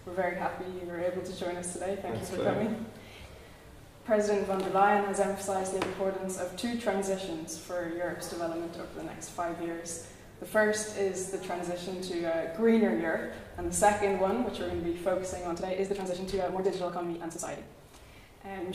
We're very happy you were able to join us today. Thank That's you for fair. coming. President von der Leyen has emphasized the importance of two transitions for Europe's development over the next five years. The first is the transition to a greener Europe, and the second one, which we're going to be focusing on today, is the transition to a more digital economy and society. Um,